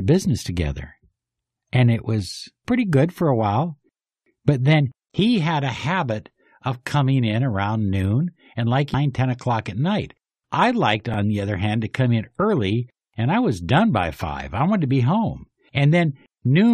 business together and it was pretty good for a while. But then he had a habit of coming in around noon and liking nine, ten o'clock at night. I liked, on the other hand, to come in early and I was done by five. I wanted to be home. And then noon